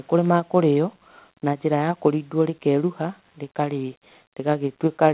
kũrĩ ma kũrĩo na njĩra ya kũrindwo, rĩkeruha rĩkarĩo, rĩgagĩtuĩka